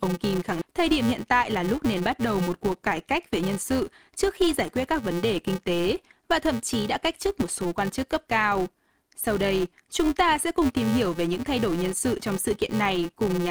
Ông Kim khẳng thời điểm hiện tại là lúc nên bắt đầu một cuộc cải cách về nhân sự trước khi giải quyết các vấn đề kinh tế và thậm chí đã cách chức một số quan chức cấp cao. Sau đây, chúng ta sẽ cùng tìm hiểu về những thay đổi nhân sự trong sự kiện này cùng nhà